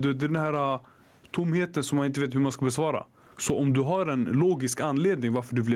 Du, det är den här ah, tomheten som man inte vet hur man ska besvara. Så om du har en logisk anledning varför du vill göra